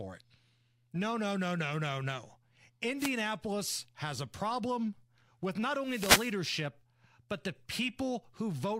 for it. No, no, no, no, no, no. Indianapolis has a problem with not only the leadership, but the people who vote